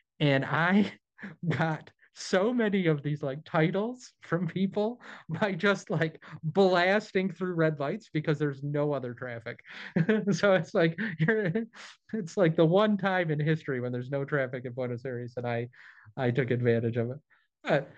and I got so many of these like titles from people by just like blasting through red lights because there's no other traffic. so it's like you're, it's like the one time in history when there's no traffic in Buenos Aires, and I I took advantage of it. But